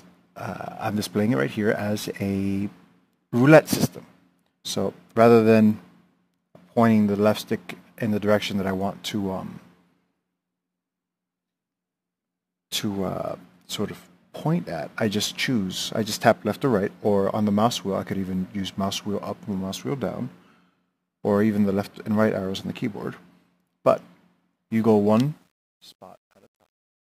uh, I'm displaying it right here as a roulette system. So rather than pointing the left stick in the direction that I want to um, to uh, sort of point at, I just choose. I just tap left or right, or on the mouse wheel, I could even use mouse wheel up mouse wheel down, or even the left and right arrows on the keyboard. But you go one spot at a time,